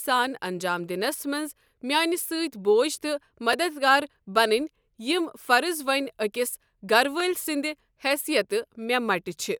سان انٛجام دِنس منٛز میٛانہ سۭتۍ بوج تہٕ مددگار بنٕنۍ یِم فرض وۄنۍ أکِس گرٕ وٲلۍ سٕنٛدِ حیثیتہ مےٚ مٹہ چھ۔